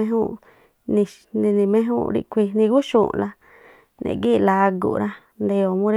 méjúúnꞌ ne̱xx ne̱ni̱ méjúúnꞌ ríꞌkhui̱, nigúxu̱u̱nꞌla neꞌgíi̱la agu̱ꞌ rá, ndeyo̱o̱ murí